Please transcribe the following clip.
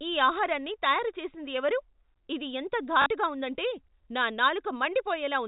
ఈ ఆహారాన్ని తయారు చేసింది ఎవరు? ఇది ఎంత ఘాటుగా ఉందంటే, నా నాలుక మండిపోయేలా